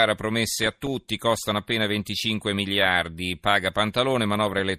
promesse a tutti, costano appena 25 miliardi, paga pantalone, manovra